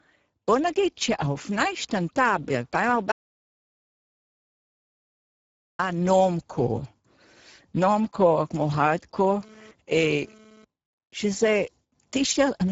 בוא נגיד שהאופנה השתנתה, ב-2014 נורם קור. נורם קור, כמו הארד קור, אה, שזה טישר,